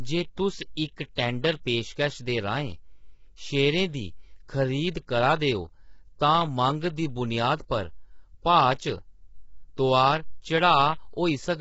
जे तुस इक टैंडर पेशकश दे राहें शेयरें दी खरीद करा दे ओ, तां मंग दी बुनियाद पर भाऽ च तोआर-चढ़ाऽ होई